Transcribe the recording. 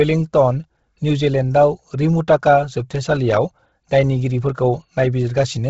Wellington, न्यूजीलैण्डआव Rimutaka जोबथेसालियाव दायनिगिरिफोरखौ नायबिजिरगासिनो